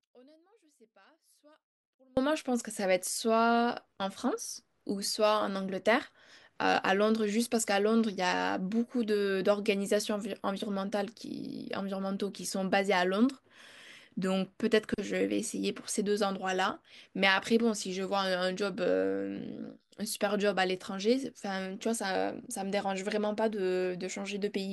moment, je pense que ça va être soit en France ou soit en Angleterre. Euh, à Londres, juste parce qu'à Londres, il y a beaucoup de d'organisations envi- environnementales qui, environnementaux qui sont basées à Londres. Donc peut-être que je vais essayer pour ces deux endroits-là. Mais après, bon, si je vois un, un job, euh, un super job à l'étranger, c'est- enfin, tu vois, ça, ça me dérange vraiment pas de, de changer de pays.